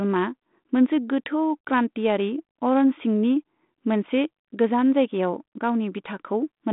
मोनसे गोथौ क्रान्तियारि अरन सिंनि मोनसे गोजान जायगायाव गावनि बिथाखौ